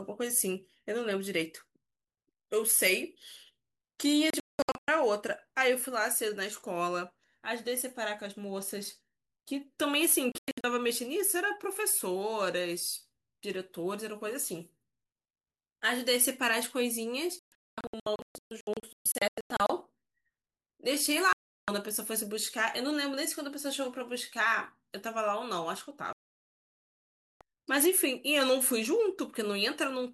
Alguma coisa assim. Eu não lembro direito. Eu sei que ia de uma escola pra outra. Aí eu fui lá cedo na escola, ajudei a separar com as moças. Que também, assim, quem ajudava a mexer nisso era professoras, diretores, era uma coisa assim. Ajudei a separar as coisinhas, arrumamos tudo junto, tudo certo e tal. Deixei lá. Quando a pessoa foi se buscar, eu não lembro nem se quando a pessoa chegou pra buscar, eu tava lá ou não, acho que eu tava. Mas enfim, e eu não fui junto, porque não ia entrar num